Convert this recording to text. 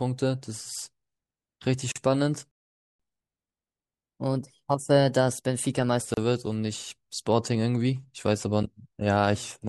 Punkte. Das ist richtig spannend. Und ich hoffe, dass Benfica Meister wird und nicht Sporting irgendwie. Ich weiß aber, ja, ich